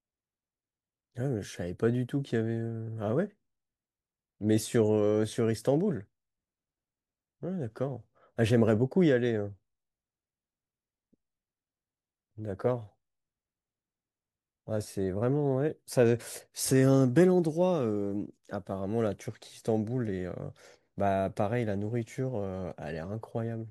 Ah, mais je savais pas du tout qu'il y avait. euh, Ah ouais? Mais sur, euh, sur Istanbul. Ah, d'accord. Ah, j'aimerais beaucoup y aller. hein. D'accord. Ah, c'est vraiment. Ouais. Ça, c'est un bel endroit, euh, apparemment, la Turquie, Istanbul. Et euh, bah, pareil, la nourriture, euh, a l'air incroyable.